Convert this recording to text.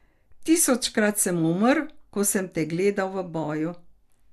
Tisočkrat sem umrl, ko sem te gledal v boju.